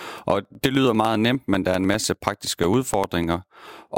Og det lyder meget nemt, men der er en masse praktiske udfordringer,